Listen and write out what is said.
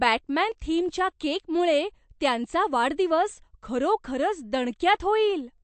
Batman थीमच्या केकमुळे त्यांचा वाढदिवस खरोखरच दणक्यात होईल!